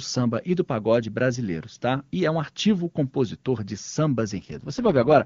samba e do pagode brasileiros, tá? E é um ativo compositor de sambas enredo. Você vai ver agora